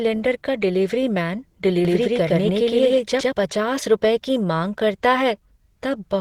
cylinder का delivery man delivery करने के लिए जब पचास रुपये की मांग करता है तब